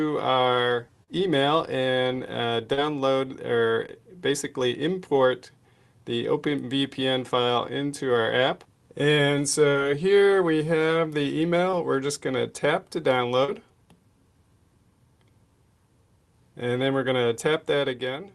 our email and uh, download or basically import the OpenVPN file into our app. And so here we have the email. We're just going to tap to download. And then we're going to tap that again.